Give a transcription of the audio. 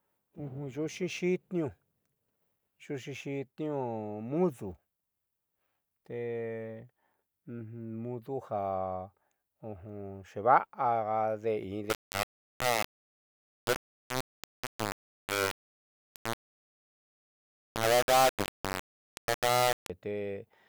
kuyuuxi xiitniu yuuxi xiitniu mudu te mudu ja xeeva'ade inde kuju io inxiitniu nuun ñu'u te nadada'ade yu'unada'ade te